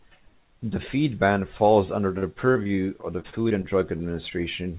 The feed ban falls under the purview of the Food and Drug Administration.